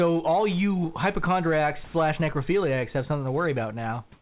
So all you hypochondriacs slash necrophiliacs have something to worry about now,